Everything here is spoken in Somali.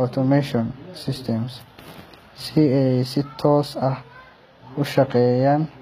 automation systems si ay si toos ah u shaqeeyaan.